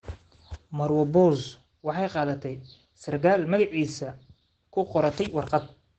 Marwo Bose waxay qaadatay sarkaalka magaciisa oo ku qortay warqad.